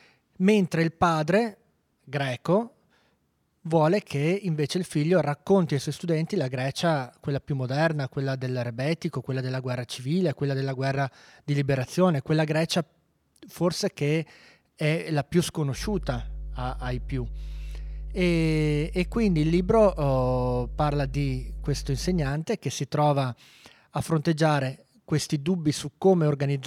mentre il padre greco vuole che invece il figlio racconti ai suoi studenti la Grecia, quella più moderna, quella del rebetico, quella della guerra civile, quella della guerra di liberazione, quella Grecia forse che è la più sconosciuta a, ai più. E, e, quindi il libro oh, parla di questo insegnante che si trova a fronteggiare questi dubbi su come organizzare